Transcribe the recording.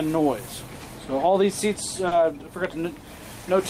noise. So all these seats, I uh, forgot to no